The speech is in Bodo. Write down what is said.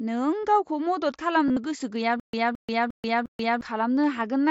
नों गावखौ मदद खालामनो गोसो गैयाब्ला, खालामनो हागोन ना